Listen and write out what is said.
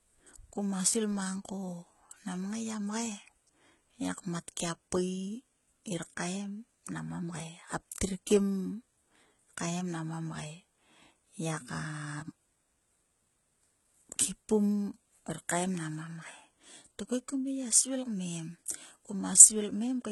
kuma svil mang ko nam ngai gia mgai. Ngiak mat kia pei ngir kaem nama mgain. ptar kim kaem nama mgai ngiaka khipum kaem nama mgai tok he kum ngai gia svil kmem. Kuma svil kmem